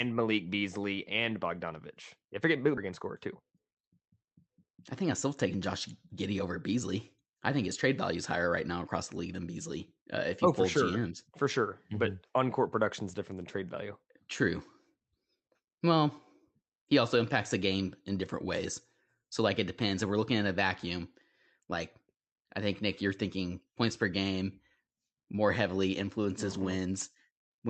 Malik Beasley and Bogdanovic. I forget Malik scorer too. I think I'm still taking Josh Giddey over Beasley. I think his trade value is higher right now across the league than Beasley. Uh, if you oh, for sure. GMs, for sure. Mm-hmm. But on court production is different than trade value. True. Well, he also impacts the game in different ways. So like it depends. If we're looking at a vacuum, like I think Nick, you're thinking points per game more heavily, influences mm-hmm. wins when